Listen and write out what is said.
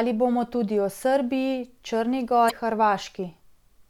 bomo tudi o Srbiji, Črni gori, Hrvaški ...